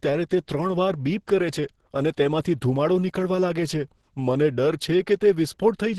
ત્યારે તે ત્રણ વાર બીપ કરે છે અને તેમાંથી ધૂમાડો નીકળવા લાગે છે. મને ડર છે કે તે વિસ્ફોટ થઈ